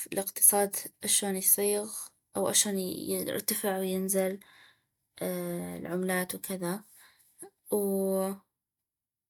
الاقتصاد اشون يصيغ او اشون يرتفع وينزل العملات وكذا وهي